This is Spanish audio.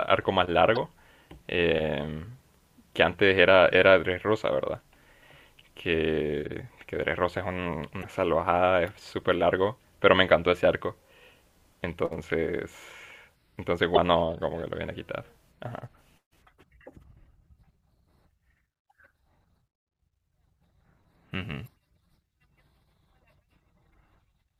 arco más largo, eh, que antes era, era Dressrosa, ¿verdad? Que, que Dressrosa es un- una salvajada, es súper largo, pero me encantó ese arco. Entonces, entonces Wano como que lo viene a quitar. Ajá. Ujú.